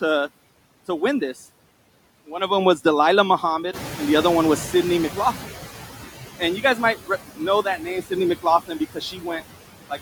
to, to win this. One of them was Dalilah Muhammad, and the other one was Sydney McLaughlin. And you guys might know that name, Sydney McLaughlin, because she went like